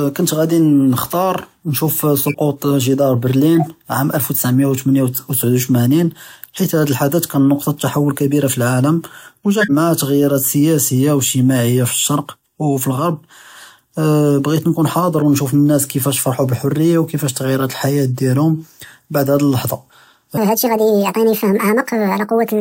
כנת ראדי נכתאר נשוף סקוט ג׳דאר ברלין עאם אלף ותסעמיא ות׳מניה ותסעוד ותמאנין חית האד אלחדת כאן נקטה תחוול כבירא פי אלעאלם וזאד מעאה תע׳יيرات סיאסיה ואג׳תמאעיה פי אלשרק אאו פי אלע׳רב, אה בעית כנת חאצ׳ר ונשוף אלנאס כיפאש פרחו בלהוריה וכיפאש תע׳יירת אלחיאת דיאלהום בעד האד אללח׳טה, אה האד אלשי ראדי יעטיני פאהם אעמק אה עלא קוה